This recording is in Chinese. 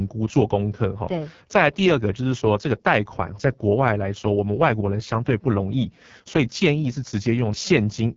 估、做功课哈。对。再第二个就是说，这个贷款在国外来说，我们外国人相对不容易，所以建议是直接用现金